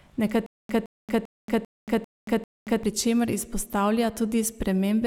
Nekatere pri čemer izpostavlja tudi spremembe